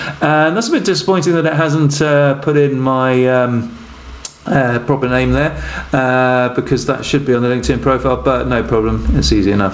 And that's a bit disappointing that it hasn't uh, put in my. Um, uh, proper name there uh, because that should be on the LinkedIn profile, but no problem, it's easy enough